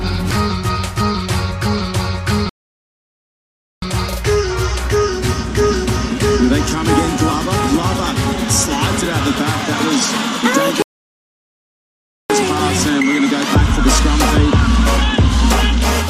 again, Glover. Glover slides it out the back. That was pass, and we're going to go back for the scrum feed.